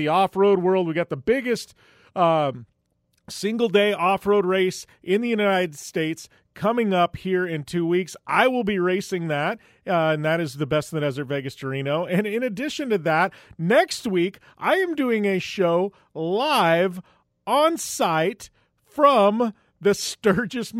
the off road world, we got the biggest. Um, single day off road race in the United States coming up here in two weeks. I will be racing that, uh, and that is the best in the desert, Vegas to Reno. And in addition to that, next week I am doing a show live on site from the Sturgis